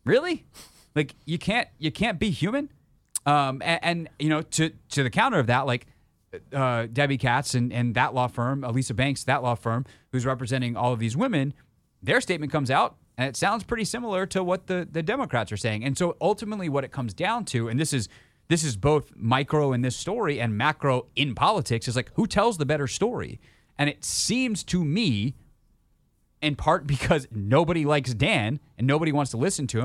really? Like you can't you can't be human. Um, and, and, you know, to to the counter of that, like uh, Debbie Katz and, and that law firm, Elisa Banks, that law firm, who's representing all of these women, their statement comes out and it sounds pretty similar to what the, the Democrats are saying. And so ultimately what it comes down to, and this is this is both micro in this story and macro in politics, is like who tells the better story? And it seems to me, in part because nobody likes Dan and nobody wants to listen to